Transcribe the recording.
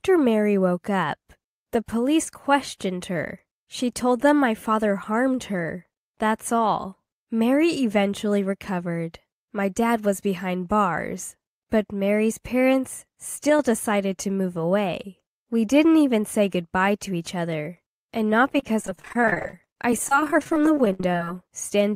Mary woke up, the police questioned her. She told them my father harmed her. That's all. Mary eventually recovered. My dad was behind bars, but Mary's parents still decided to move away. We didn't even say goodbye to each other, and not because of her. I saw her from the window, standing